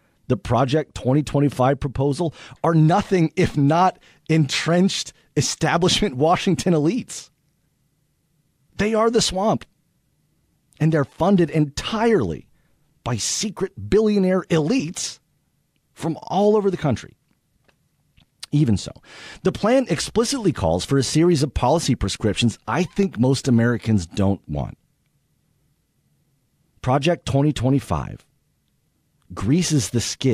the Project 2025 proposal are nothing if not entrenched establishment Washington elites. They are the swamp, and they're funded entirely by secret billionaire elites from all over the country. Even so, the plan explicitly calls for a series of policy prescriptions I think most Americans don't want. Project 2025 greases the skids